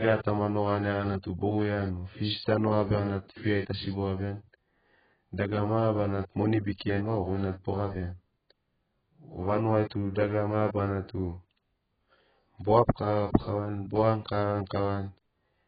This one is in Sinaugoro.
dagarata ma nogania gana tu bo voiani o fish ta ma nogabia gana tu fri ai tu asi bo gabiani dagara mabarana tu moni bekirani vau goi na tu bo gabiani o vanugai tu dagara mabarana tu bo gabi kava gabi kavani bogani kava gani kavani